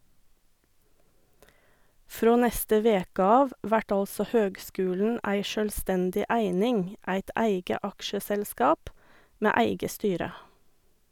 Frå neste veke av vert altså høgskulen ei sjølvstendig eining, eit eige aksjeselskap med eige styre.